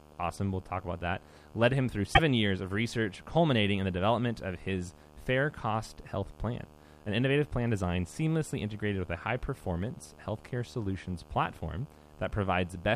awesome, we'll talk about that, led him through seven years of research, culminating in the development of his Fair Cost Health Plan. An innovative plan design seamlessly integrated with a high performance healthcare solutions platform that provides best